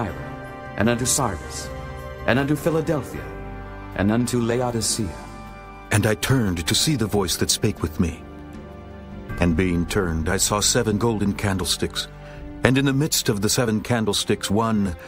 and unto Sardis, and unto Philadelphia, and unto Laodicea. And I turned to see the voice that spake with me. And being turned, I saw seven golden candlesticks, and in the midst of the seven candlesticks one,